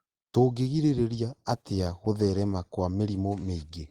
Tũngĩgirĩrĩria atĩa gũtherema kwa mĩrimũ mĩingĩ